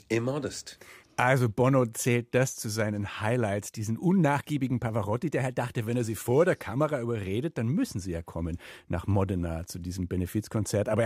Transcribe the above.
immodest. Also Bono zählt das zu seinen Highlights, diesen unnachgiebigen Pavarotti, der halt dachte, wenn er sie vor der Kamera überredet, dann müssen sie ja kommen nach Modena zu diesem Benefizkonzert. Aber